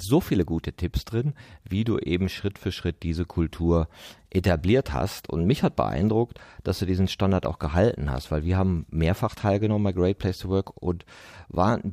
so viele gute Tipps drin, wie du eben Schritt für Schritt diese Kultur etabliert hast. Und mich hat beeindruckt, dass du diesen Standard auch gehalten hast, weil wir haben mehrfach teilgenommen bei Great Place to Work und waren ein